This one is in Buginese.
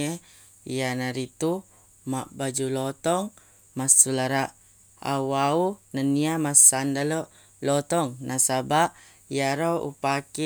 e iyanaritu mabbaju lotong massularaq awu-awu nennia massandaleq lotong nasabaq iyaro upake